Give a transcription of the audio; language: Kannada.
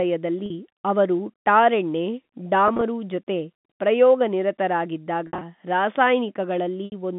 ಅವರು ಟಾರೆಣ್ಣೆ, ಡಾಮರು ಜೊತೆ ಪ್ರಯೋಗ ನಿರತರಾಗಿದ್ದಾಗ ರಾಸಾಯನಿಕಗಳಲ್ಲಿ ಒಂದು